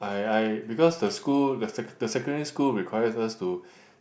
I I because the school the school the secondary school requires us to